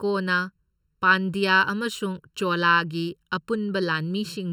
ꯀꯗꯨꯝꯀꯣꯅ ꯄꯥꯟꯗ꯭ꯌꯥ ꯑꯃꯁꯨꯡ ꯆꯣꯂꯥꯒꯤ ꯑꯄꯨꯟꯕ ꯂꯥꯟꯃꯤꯁꯤꯡꯕꯨ